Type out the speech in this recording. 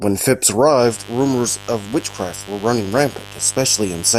When Phips arrived, rumors of witchcraft were running rampant, especially in